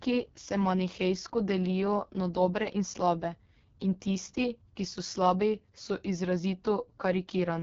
se manihejsko delijo na dobre in slabe, in tisti, ki so slabi, so izrazito karikirani.